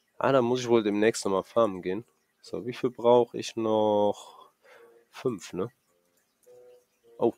Ah, da muss ich wohl demnächst nochmal farmen gehen. So, wie viel brauche ich noch? Fünf, ne? Oh,